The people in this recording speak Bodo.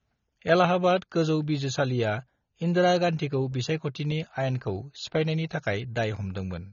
इलाहाबाद गोजौ बिजिरसालिया इन्दिरा गान्धीखौ बिसायख'थिनि आयेनखौ सिफायनायनि थाखाय दाय हमदोंमोन।